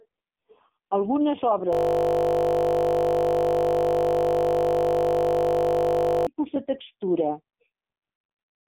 Algunes obres tipus de textura.